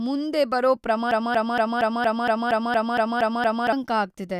ಮುಂದೆ ಬರೋ ಪ್ರಮಾಣೀಕೃತ ಆತಂಕ ಆಗ್ತಿದೆ.